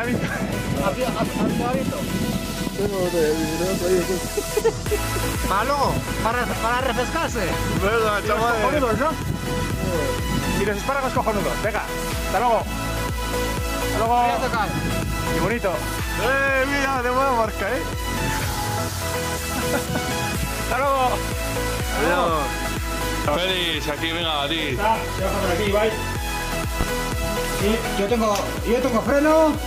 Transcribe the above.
ha visto. habito Para para, refrescarse. Verdad, chaval. Cojonudos, ¿no? Y los espárragos cojonudos. Venga, hasta luego. Hasta luego. Y bonito. ¡Eh, mira! de buena marca, ¿eh? ¡Hasta luego! ¡Hasta luego! ¡Feliz! aquí, venga, a ti. Se baja por aquí, bye. Sí, yo tengo, yo tengo freno.